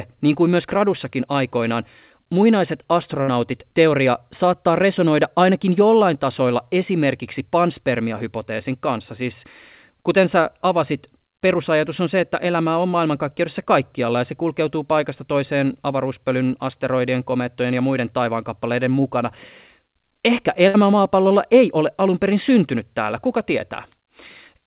niin kuin myös gradussakin aikoinaan, muinaiset astronautit teoria saattaa resonoida ainakin jollain tasoilla esimerkiksi panspermia-hypoteesin kanssa. Siis kuten sä avasit, perusajatus on se, että elämä on maailmankaikkeudessa kaikkialla ja se kulkeutuu paikasta toiseen avaruuspölyn, asteroidien, komettojen ja muiden taivaankappaleiden mukana. Ehkä elämä maapallolla ei ole alun perin syntynyt täällä, kuka tietää?